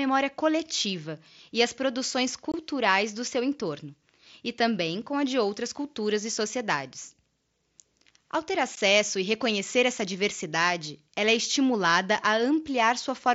memória coletiva e as produções culturais do seu entorno, e também com a de outras culturas e sociedades. Ao ter acesso e reconhecer essa diversidade, ela é estimulada a ampliar sua forma